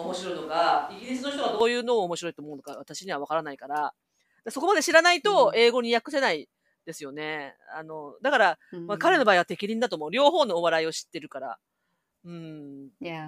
面白いのか、イギリスの人がどういうのを面白いと思うのか、私にはわからないから、そこまで知らないと英語に訳せないですよね。うん、あの、だから、まあ、彼の場合は適任だと思う。両方のお笑いを知ってるから。うん。Yeah,